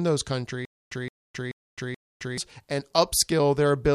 those countries and upskill their ability